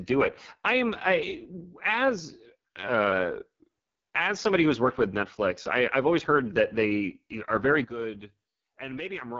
do it i am i as uh as somebody who's worked with netflix i i've always heard that they are very good and maybe i'm